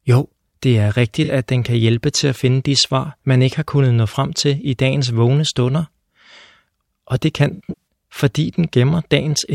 Jo, det er rigtigt, at den kan hjælpe til at finde de svar, man ikke har kunnet nå frem til i dagens vågne stunder. Og det kan den, fordi den gemmer dagens